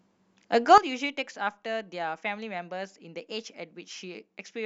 a girl usually takes after her family members in the age at which she